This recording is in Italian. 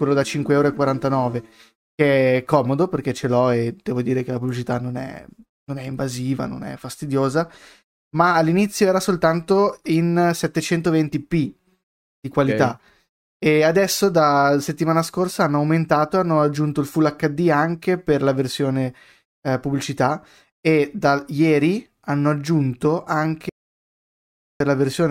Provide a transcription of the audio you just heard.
quello da 5,49 euro, che è comodo perché ce l'ho e devo dire che la pubblicità non è non è invasiva, non è fastidiosa, ma all'inizio era soltanto in 720p di qualità. Okay. E adesso da settimana scorsa hanno aumentato, hanno aggiunto il Full HD anche per la versione eh, pubblicità e da ieri hanno aggiunto anche per la versione